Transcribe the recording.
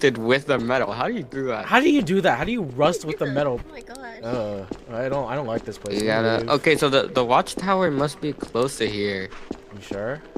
with the metal. How do you do that? How do you do that? How do you rust with the metal? Oh my god. Uh, I don't, I don't like this place. Yeah. okay, so the the watchtower must be close to here. You sure?